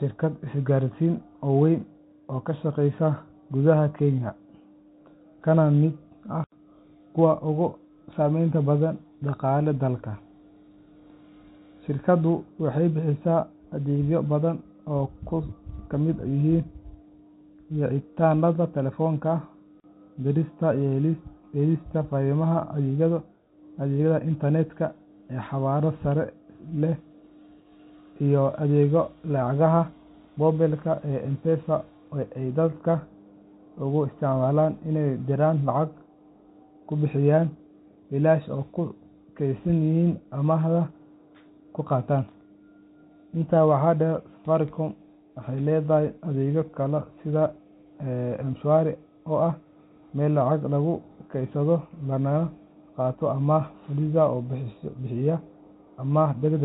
shirkad isgaarsiineed oo weyn oo ka shaqeysa gudaha Kenya, kana mid ah kuwa ugu saamaynta badan dhaqaalaha dalka. Shirkaddu waxay bixisaa adeegyo badan oo ay ka mid yihiin wicitaannada telefoonka, dirista iyo helista fariimaha, adeegga internet-ka ee xawaare sare leh , iyo adeegga lacagaha moobilka ee M-PESA oo ay dadka ugu isticmaalaan inay ku diraan lacag, ku bixiyaan biilasha, ku kaydsadaan amaahna ku qaataan. Intaa waxaa dheer, Safaricom waxay leedahay adeegyo kale sida M-Shwari oo ah meel lacag lagu kaydsado lagana qaato amaah, Fuliza oo bixiya amaah degdeg